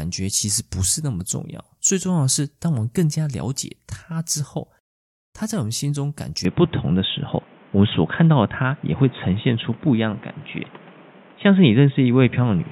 觉其实不是那么重要，最重要的是，当我们更加了解他之后，他在我们心中感觉不同的时候。我们所看到的她也会呈现出不一样的感觉，像是你认识一位漂亮的女